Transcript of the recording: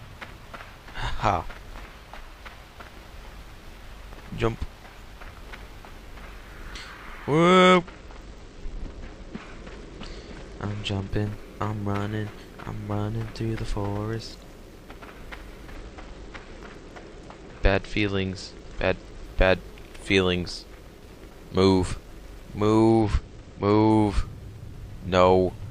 Haha. -ha. Jump. Whoop. I'm jumping. I'm running. I'm running through the forest. Bad feelings. Bad, bad feelings. Move. Move. Move. No.